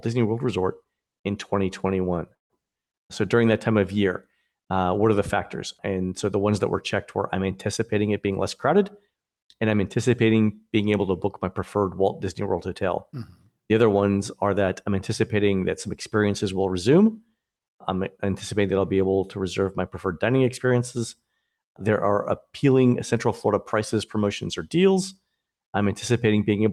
Disney World Resort in 2021. So during that time of year, uh, what are the factors? And so the ones that were checked were: I'm anticipating it being less crowded, and I'm anticipating being able to book my preferred Walt Disney World hotel. Mm-hmm. The other ones are that I'm anticipating that some experiences will resume. I'm anticipating that I'll be able to reserve my preferred dining experiences there are appealing Central Florida prices, promotions, or deals. I'm anticipating being able